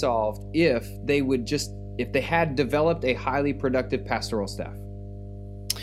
solved if they would just if they had developed a highly productive pastoral staff